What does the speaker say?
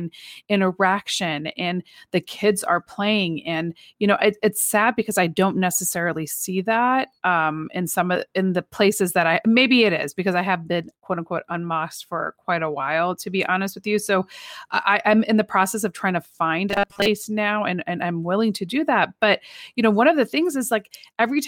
and interaction and the kids are playing and you know it, it's sad because i don't necessarily see that um in some of in the places that i maybe it is because i have been quote unquote unmosqued for quite a while to be honest with you so i i'm in the process of trying to find a place now and and i'm willing to do that but you know one of the things is like every